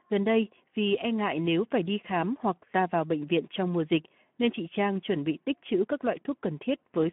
Gần đây, vì e ngại nếu phải đi khám hoặc ra vào bệnh viện trong mùa dịch, nên chị Trang chuẩn bị tích trữ các loại thuốc cần thiết với